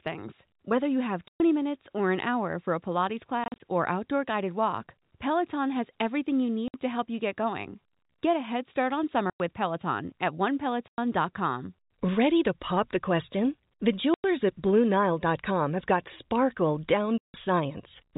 things. Whether you have 20 minutes or an hour for a Pilates class or outdoor guided walk, Peloton has everything you need to help you get going. Get a head start on summer with Peloton at onepeloton.com. Ready to pop the question? The jewelers at BlueNile.com have got sparkle down science